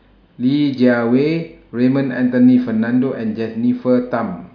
Li Jiawei Raymond Anthony Fernando and Jennifer Tham